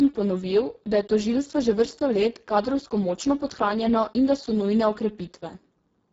ponovil, da je tožilstvo že vrsto let kadrovsko močno podhranjeno in da so nujne okrepitve.